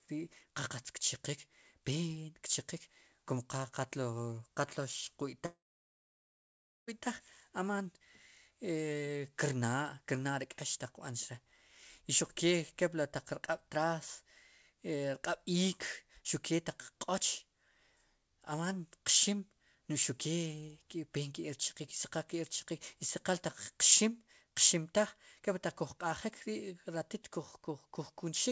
qa qatz kchiqiik peen kchiqik kum qa qa qatlo qwi'taj qwi'taaj amaan e e kirnaa, kirnaa' ri k'eex taq qb'an chere i xuq kee kepli rq'ab' traas rq'ab'iik xukee taq qq'ooch amaan qxim no'j xuq kee peen keek rchiqiik i si qal taq qxim qximtaj ker taq kuj q'ajik kb'i' ratit kuj kuntxik.